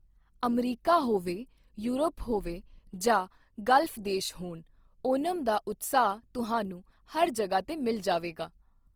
America ਹੋਵੇ, Europe ਹੋਵੇ ਜਾਂ ਖਾੜੀ ਦੇਸ਼ ਹੋਣ, ਓਣਮ ਦਾ ਉਤਸ਼ਾਹ ਤੁਹਾਨੂੰ ਹਰ ਜਗ੍ਹਾ ਤੇ ਮਿਲ ਜਾਵੇਗਾ।